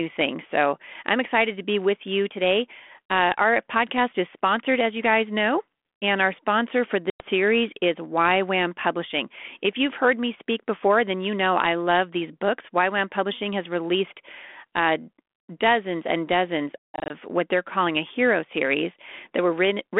things so i'm excited to be with you today uh, our podcast is sponsored as you guys know and our sponsor for this series is YWAM Publishing. If you've heard me speak before, then you know I love these books. YWAM Publishing has released uh, dozens and dozens of what they're calling a hero series that were written,